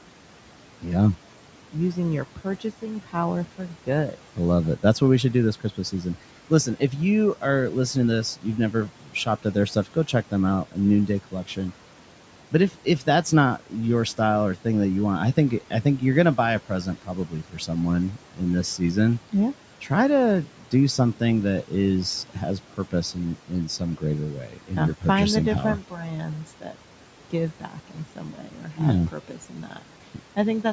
Yeah, using your purchasing power for good. I love it. That's what we should do this Christmas season. Listen, if you are listening to this, you've never shopped at their stuff, go check them out. A noonday collection. But if if that's not your style or thing that you want, I think I think you're gonna buy a present probably for someone in this season. Yeah. Try to do something that is has purpose in, in some greater way in yeah, your purchasing Find the different brands that give back in some way or have yeah. purpose in that. I think that's